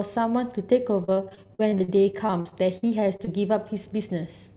someone to take over when the day comes that he has to give up his business